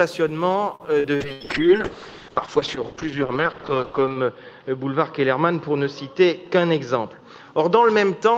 stationnement euh, de véhicules, parfois sur plusieurs mètres, comme boulevard Kellerman, pour ne citer qu'un exemple. Or, dans le même temps,